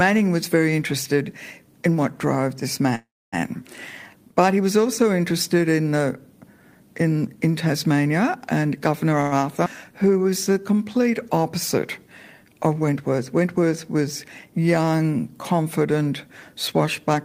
Manning was very interested in what drove this man. But he was also interested in the in, in Tasmania and Governor Arthur, who was the complete opposite of Wentworth. Wentworth was young, confident, swashbuckling,